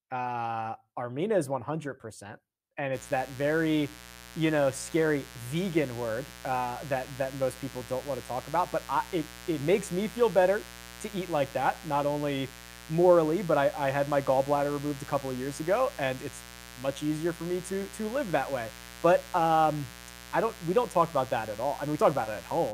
Uh, Armina is 100%. And it's that very, you know, scary vegan word uh, that that most people don't want to talk about. But I, it it makes me feel better to eat like that. Not only morally, but I, I had my gallbladder removed a couple of years ago, and it's much easier for me to to live that way. But um, I don't. We don't talk about that at all. I mean, we talk about it at home,